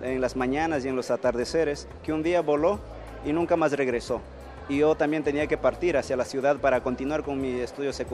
en, las mañanas y en los atardeceres, que un día voló y nunca más regresó. Y yo también tenía que partir hacia la ciudad para continuar con mi estudio